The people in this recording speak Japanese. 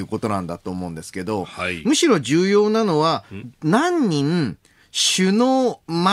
うことなんだと思うんですけど、はい、むしろ重要なのは何人首脳ま